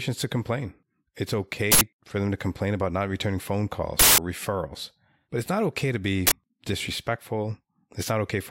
to complain. It's okay for them to complain about not returning phone calls or referrals, but it's not okay to be disrespectful. It's not okay for